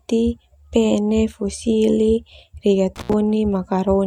penef, makaroni, hoseli, negatoni.